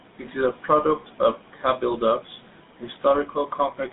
It is a product of "cabildos", historical congregations